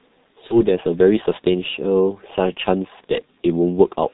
so there's A very substantial chance that IT won't work out